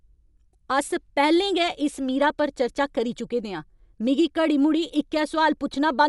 अस पैह्लें गै इस मीरा पर चर्चा करी चुके दे आं! मिगी घड़ी मुड़ी इक्कै सुआल पुच्छना